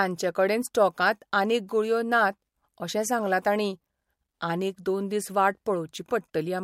तांचेकडेन स्टॉकांत आनीक गुळयो नात अशें सांगलां तांणी. आनीक दोन दिस वाट पळोवची पडटली